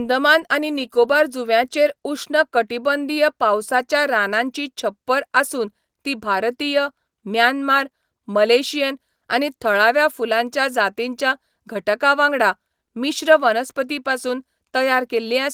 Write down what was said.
अंदमान आनी निकोबार जुंव्यांचेर उश्ण कटिबंधीय पावसाच्या रानांची छप्पर आसून ती भारतीय, म्यानमार, मलेशियन आनी थळाव्या फुलांच्या जातींच्या घटकांवांगडा मिश्र वनस्पतीपसून तयार केल्ली आसा.